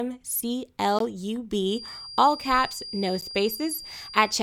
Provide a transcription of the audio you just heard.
M C L U B, all caps, no spaces, at